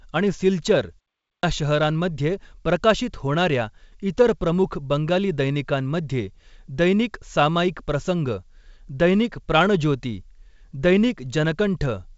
आणि सिलचर या शहरांमध्ये प्रकाशित होणाऱ्या इतर प्रमुख बंगाली दैनिकांमध्ये दैनिक सामायिक प्रसंग, दैनिक प्राणज्योती, दैनिक जनकंठ